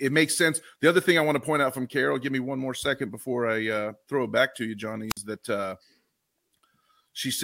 it makes sense. The other thing I want to point out from Carol, give me one more second before I uh, throw it back to you, Johnny, is that uh, she